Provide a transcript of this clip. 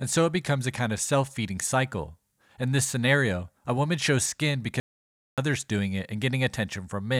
and so it becomes a kind of self feeding cycle. In this scenario, a woman shows skin because others doing it and getting attention from